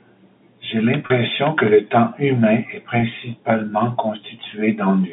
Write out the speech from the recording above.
J'ai l'impression que le temps humain est principalement constitué d'ennui.